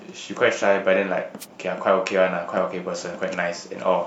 she quite shy but then like okay lah quite okay one lah quite okay person quite nice and all